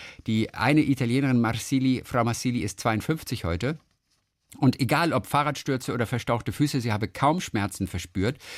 Die eine Italienerin Marsili, Frau Marsili ist 52 heute und egal ob Fahrradstürze oder verstauchte Füße, sie habe kaum Schmerzen verspürt.